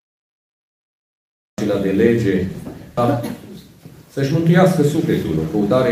acela de lege, căuta să-și mântuiască sufletul, o căutare